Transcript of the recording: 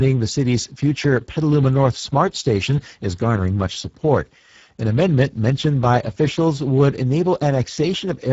the city's future Petaluma North Smart Station, is garnering much support. An amendment mentioned by officials would enable annexation of